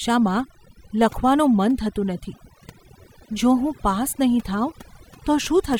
પરીક્ષામાં લખવાનું મન થતું નથી. જો હું પાસ નહીં થાઉં તો શું